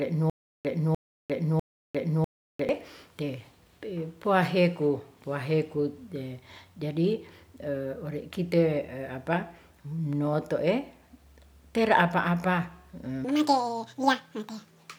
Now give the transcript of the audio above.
ore' te puaheku. jadi ore' kite nuotoe tera apa-apa mamake lia.